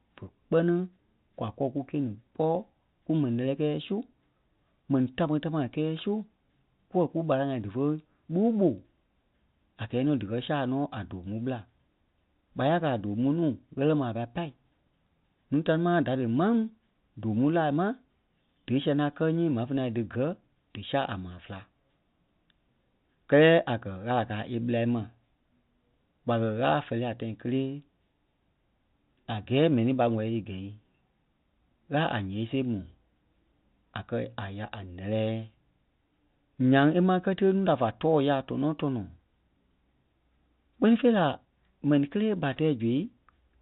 vé kpɛ́ni kwa kɔ́ kukîe-ni pɔ́ kumɛni lɛ́lɛɛ kɛ́ɛ su mɛni ta-kpɛni ta-kpɛni kɛ́ɛ su kuwɔ̂i kúmaraŋ ŋai dífe ɓûu ɓo a gɛɛ nɔ́ díkɛ saa nɔ a dòo mu ɓela. ɓa ya káa a doo mu nuu ɣɛlɛ maa a pai pâi núu támaa da dí máŋ doo mu láa mai dí sɛŋ da kɛ́ nyii maa fé nɛ̃ɛ ní dí gɛ dí saa a maa féla. Kɛ́lɛ a kɛ̀ Ɣâla káa íbɛla mai. ɓa kɛ́ Ɣâla fɛli a tãi kelee a gɛɛ mɛni ɓa ŋwɛli e gɛ̂i, Ɣâla a yée-see mu a kɛ́ a ya a nɛ́lɛɛ. Nyaŋ é máŋ kɛ́ ti núu da va tɔɔ ya tɔnɔ tɔnɔ. Kpɛ́ni fêi la mɛnii kélee ɓa tɛɛ zui